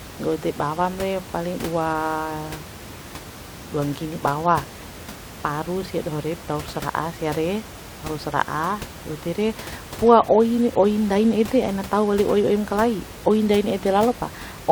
nggo ede bawam re paling dua dua nggini bawa paru sia doho re tausa ra'a sia re paru sara'a nggo ede re pua oin oi ndain ede aina tau wali oi oi ma kalai oi ndain ede lalo pa